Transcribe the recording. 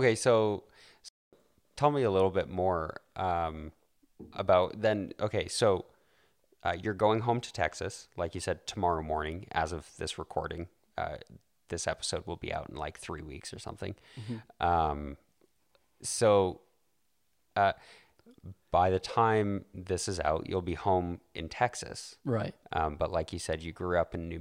okay, so tell me a little bit more um, about then. Okay, so. Uh, you're going home to Texas, like you said, tomorrow morning, as of this recording. Uh, this episode will be out in like three weeks or something. Mm-hmm. Um, so, uh, by the time this is out, you'll be home in Texas. Right. Um, but like you said, you grew up in New